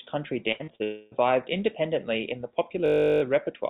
country dances survived independently in the popular repertoire.